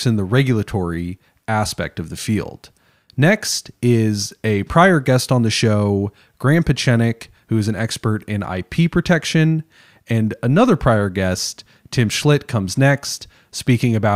in the regulatory aspect of the field. Next is a prior guest on the show, Graham Pechenik, who is an expert in IP protection, and another prior guest, Tim Schlidt, comes next speaking about